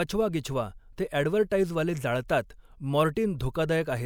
कछवा गिछवा ते ॲडव्हर्टाइजवाले जाळतात मॉर्टिन धोकादायक आहे